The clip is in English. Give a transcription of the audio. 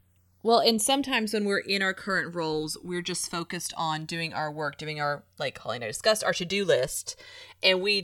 Well, and sometimes when we're in our current roles, we're just focused on doing our work, doing our, like Holly and I discussed, our to do list, and we